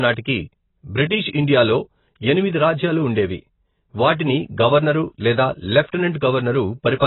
నాటికి, బ్రిటీష్ ఇండియాలో ఎనిమిది రాజ్యాలు ఉండేవి, వాటిని గవర్నరు లేదా లెఫ్టినెంట్ గవర్నరు